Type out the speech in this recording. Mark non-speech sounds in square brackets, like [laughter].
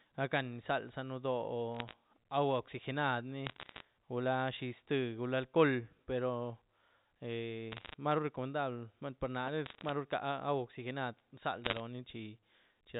gac'gan izalzaën dooh agua oxigenad ni, gula xi ztïé gula alcoóhl pero [hesitation] maru recomendadad gwuen par naré maru rcá' agua oxigenad rzalda looni chi-chi